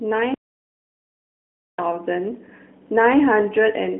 nine thousand nine hundred and